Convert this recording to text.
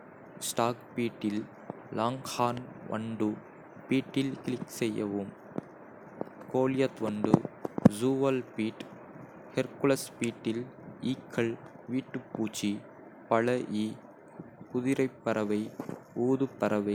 stock beetle longhorn வண்டு beetle click செய்யவும் Goliath வண்டு ஜூவல் பீட்டில் ஹெர்குலஸ் பீட்டில் ஈக்கள் வீட்டுப் பூச்சி பழ ஈ குதிரைப் பறவை ஊதுபறவை